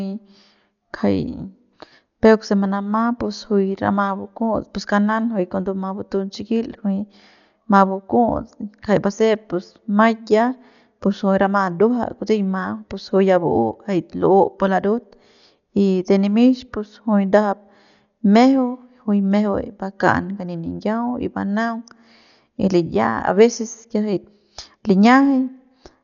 kjay peuk se manama pus juy rama buku'uts pus kanan juy cuando ma butun xikil juy ma buku'uts kjay basep maik ya pus juy rama nduaja kutsiñma pus juy ya bu'u jay l'u pu larut y de nimix pus juy ndajap mejeu juy mejeu bakan kani niyau y banaung y liya a veces kiajay liñajay